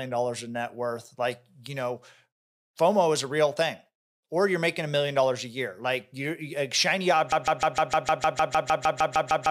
dollars in net worth, like you know, FOMO is a real thing or you're making a million dollars a year. Like you, shiny objects